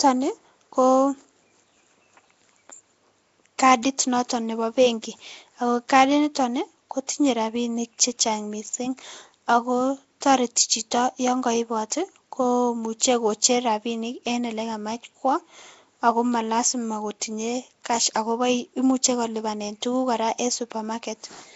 Ii ko cadit noton nebo benki ako cadiniton ii kotinye rabinik chechang mising Ako toreti chito yon koibot ii Koo komuche kocher rabinik enn ole kamach kwo ako ma lazima kotinye cash ako imuche kolibanen tuguk kora enn supermarket